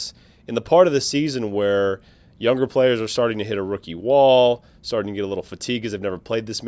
in the part of the season where younger players are starting to hit a rookie wall, starting to get a little fatigued because they've never played this